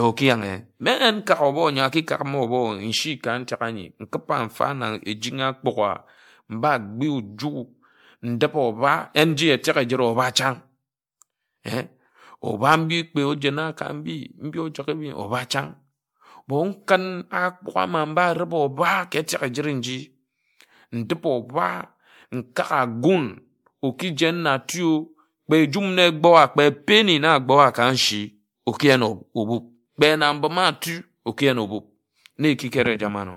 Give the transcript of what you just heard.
oki yanghe. mme nyen nkak ōbo ńyor aki kak me ȯbo nshi ka ntek ńyi nkiba mfa na echiń āgbugha mbȧ gbe oju ndip óba yen nji etek ejira ōba chan̄ eh ōba mbi kpe ojena ka mbi nji ojak ebin̄ ȯba chan̄ but nkun ágbugha áma mbá rib oba ka etek ejiri nji ndip óba nkak ȧgūn oki jen na átu o kpe ejum na ēgbo a kpe penny ākpo a ka nshi oki yen ōbub kpe na mbim atu oki yen obub na ekikere ejama ano.